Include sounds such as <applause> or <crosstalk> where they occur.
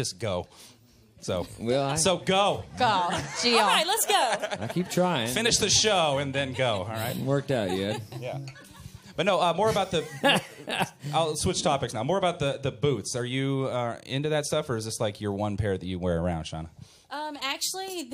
Just go. So. Well, I... So go. Go. Gio. All right, let's go. I keep trying. Finish the show and then go. All right. Worked out yet? yeah. But no, uh, more about the. <laughs> I'll switch topics now. More about the the boots. Are you uh, into that stuff, or is this like your one pair that you wear around, Shawna? Um, actually,